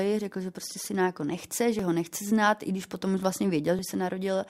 řekl, že prostě syna jako nechce, že ho nechce znát, i když potom už vlastně věděl, že se narodil